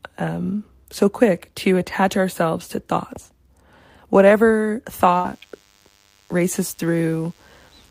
um, so quick to attach ourselves to thoughts. Whatever thought races through,